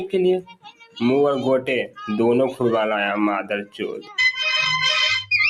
के लिए मुंह और गोटे दोनों खुलवा लाया मादर चोर